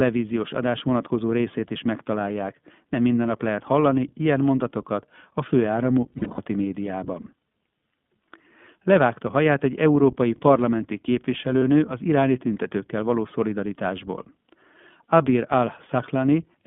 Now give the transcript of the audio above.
televíziós adás vonatkozó részét is megtalálják. Nem minden nap lehet hallani ilyen mondatokat a főáramú nyugati médiában. Levágta haját egy európai parlamenti képviselőnő az iráni tüntetőkkel való szolidaritásból. Abir al-Szaklani,